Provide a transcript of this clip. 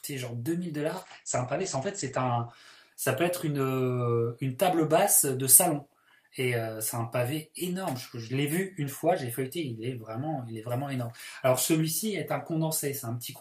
genre 2000 dollars. C'est un pavé, en fait, c'est un, ça peut être une, euh, une table basse de salon. Et c'est un pavé énorme. Je, l'ai vu une fois, j'ai feuilleté, il est vraiment, il est vraiment énorme. Alors celui-ci est un condensé, c'est un petit